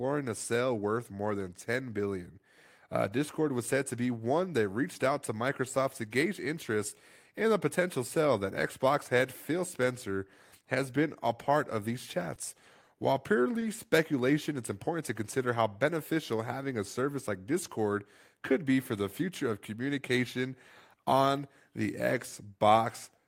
a sale worth more than 10 billion. Uh, Discord was said to be one that reached out to Microsoft to gauge interest in the potential sale that Xbox head Phil Spencer has been a part of these chats. While purely speculation, it's important to consider how beneficial having a service like Discord could be for the future of communication on the Xbox